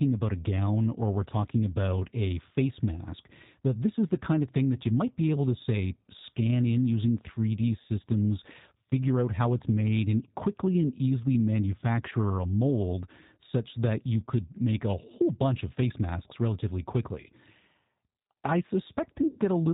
about a gown or we're talking about a face mask, that this is the kind of thing that you might be able to say, scan in using 3D systems, figure out how it's made, and quickly and easily manufacture a mold such that you could make a whole bunch of face masks relatively quickly. I suspect things get a little